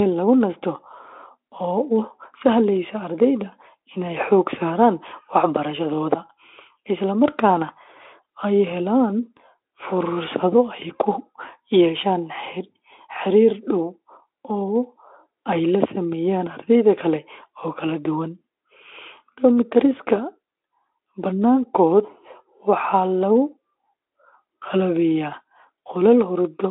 lagu nasto oo u sahlaysa ardayda inay xoogga saaraan waxbarashadooda, isla markaana ay helaan fursado ay ku yeeshaan xiriir dhow oo ay la sameeyaan arday kale oo kala duwan. Domitories-ka badankood waxaa lagu qalabeeyaa qolal hurdo